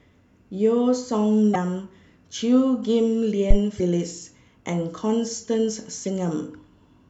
Yeo Song Nian Chew Ghim Lian Phyllis and Constance Singam